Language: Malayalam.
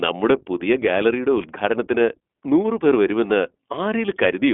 നമ്മുടെ പുതിയ ഗാലറിയുടെ ഉൽഘാടനത്തിന് നൂറ് പേർ വരുമെന്ന് ആരേലും കരുതിയോ